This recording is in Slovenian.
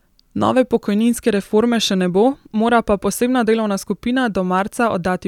Nove pokojninske reforme še ne bo, mora pa posebna delovna skupina do marca oddati